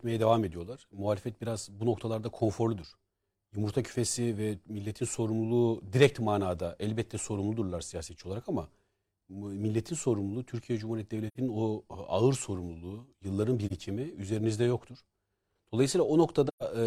etmeye devam ediyorlar. Muhalefet biraz bu noktalarda konforludur. Yumurta küfesi ve milletin sorumluluğu direkt manada elbette sorumludurlar siyasetçi olarak ama milletin sorumluluğu Türkiye Cumhuriyeti Devleti'nin o ağır sorumluluğu, yılların birikimi üzerinizde yoktur. Dolayısıyla o noktada